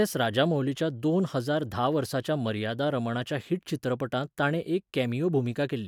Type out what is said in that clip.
राजामौलीच्या दोन हजार धा वर्साच्या मर्यादा रमणाच्या हिट चित्रपटांत ताणें एक कॅमियो भुमिका केल्ली.